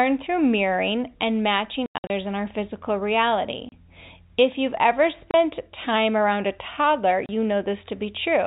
learn through mirroring and matching others in our physical reality. If you've ever spent time around a toddler, you know this to be true.